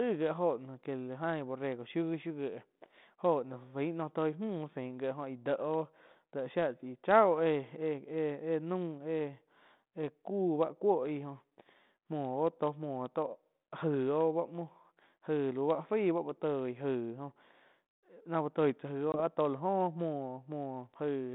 lai gie óh ké la ain borrego shiu gíh shiu gíe óho noh fain toih mjuh sain oh gie deh óh déh shia ti gie cháh óh éh-éh-éh naúm éh, éh kúh báh kuo aíh óh muoh óh tóh. Aig óh aih ai lau bá fai úh toi aig náh uh toih tsá aih áh tóh la oh muo-muo aig